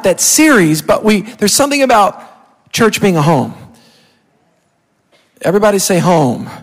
that series, but we there's something about church being a home. Everybody say home.